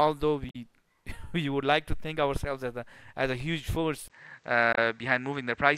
although we you would like to think ourselves as a as a huge force uh, behind moving the